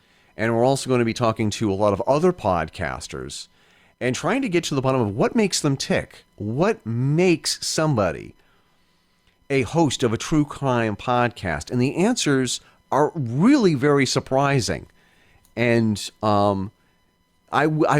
And we're also going to be talking to a lot of other podcasters and trying to get to the bottom of what makes them tick. What makes somebody a host of a true crime podcast? And the answers are really very surprising. And um, I, w- I